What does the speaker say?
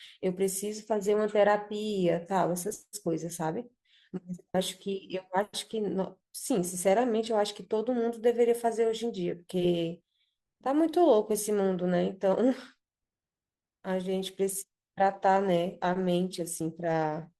eu preciso fazer uma terapia, tal, essas coisas, sabe? Mas eu acho que, eu acho que, no- sim, sinceramente, eu acho que todo mundo deveria fazer hoje em dia, porque tá muito louco esse mundo, né? Então, a gente precisa tratar, né, a mente, assim, pra...